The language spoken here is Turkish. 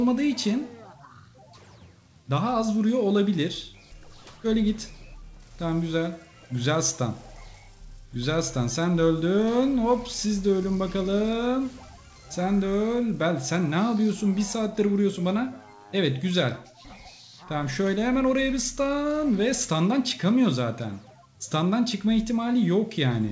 olmadığı için daha az vuruyor olabilir. Böyle git. Tamam güzel. Güzel stun. Güzel stan sen de öldün. Hop siz de ölün bakalım. Sen de öl. Bel sen ne yapıyorsun? Bir saattir vuruyorsun bana. Evet güzel. Tamam şöyle hemen oraya bir stan. Ve standan çıkamıyor zaten. Standan çıkma ihtimali yok yani.